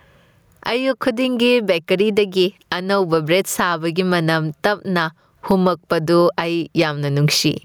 ꯑꯌꯨꯛ ꯈꯨꯗꯤꯡꯒꯤ ꯕꯦꯀꯦꯔꯤꯗꯒꯤ ꯑꯅꯧꯕ ꯕ꯭ꯔꯦꯗ ꯁꯥꯕꯒꯤ ꯃꯅꯝ ꯇꯞꯅ ꯍꯨꯝꯃꯛꯄꯗꯨ ꯑꯩ ꯌꯥꯝꯅ ꯅꯨꯡꯁꯤ ꯫